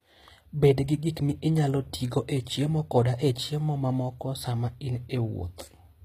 Bed gi gik minyalo tigo e chiemo koda e chiemo mamoko sama in e wuoth.